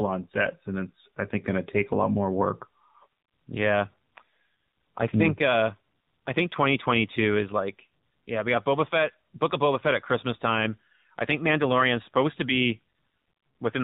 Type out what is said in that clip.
on sets, and it's I think going to take a lot more work. Yeah, I hmm. think uh, I think 2022 is like yeah, we got Boba Fett, Book of Boba Fett at Christmas time. I think Mandalorian's supposed to be within